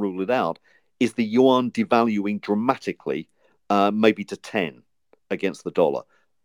rule it out, is the yuan devaluing dramatically, uh, maybe to ten against the dollar.